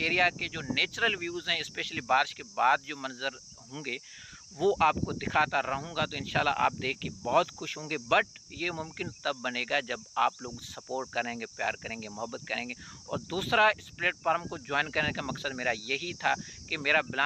area के जो natural views हैं स्पेशली बारिश के बाद जो मंज़र होंगे वो आपको दिखाता रहूँगा तो इन आप देख के बहुत खुश होंगे बट ये मुमकिन तब बनेगा जब आप लोग सपोर्ट करेंगे प्यार करेंगे मोहब्बत करेंगे और दूसरा इस प्लेटफार्म को ज्वाइन करने का मकसद मेरा यही था कि मेरा ब्लॉग